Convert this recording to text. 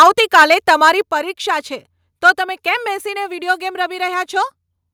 આવતીકાલે તમારી પરીક્ષા છે, તો તમે કેમ બેસીને વિડિયો ગેમ રમી રહ્યા છો?